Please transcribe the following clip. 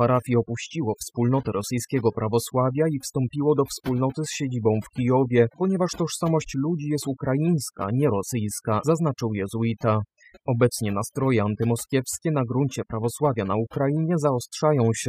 parafii opuściło wspólnotę rosyjskiego prawosławia i wstąpiło do wspólnoty z siedzibą w Kijowie, ponieważ tożsamość ludzi jest ukraińska, nie rosyjska, zaznaczył jezuita. Obecnie nastroje antymoskiewskie na gruncie prawosławia na Ukrainie zaostrzają się.